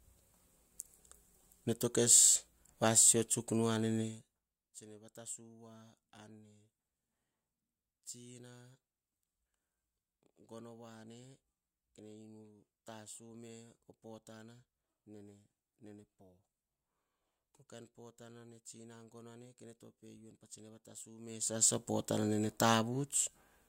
Ene to kes vasisio tsuk nu tsene vatasu. Ane tsina gono voane kene kes vatasu menu, o potana nene poh popotana ne tsina gono ane kene po u enu tse vatsu mesasa o potana nene tavuts.